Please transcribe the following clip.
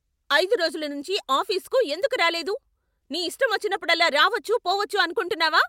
ఐదు రోజుల నుంచి ఆఫీసుకు ఎందుకు రాలేదు? నీ ఇష్టమొచ్చినప్పుడల్లా రావచ్చు, పోవచ్చు అనుకుంటున్నావా?